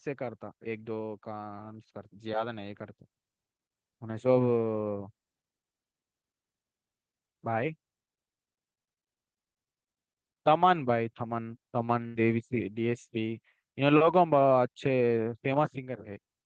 से करता एक दो काम करता ज्यादा नहीं करता उन्हें सब भाई तमन भाई थमन तमन देवी डीएसपी इन लोगों बहुत अच्छे फेमस सिंगर है